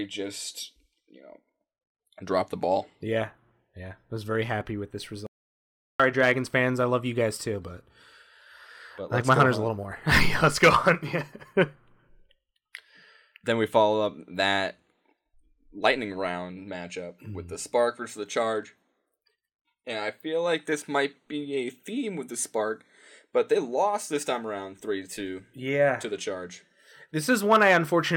just you know dropped the ball. Yeah. Yeah. I was very happy with this result. Sorry, Dragons fans. I love you guys too, but but like my hunter's on. a little more. yeah, let's go on. Yeah. then we follow up that lightning round matchup mm-hmm. with the mm. spark versus the charge. And I feel like this might be a theme with the spark, but they lost this time around three two. Yeah. To the charge. This is one I unfortunately